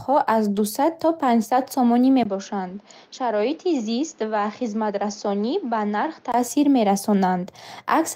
аз дусад то панҷсад сомонӣ мебошанд. Шароити зист ва хизматрасонӣ ба нарх таъсир мерасонанд. Аксар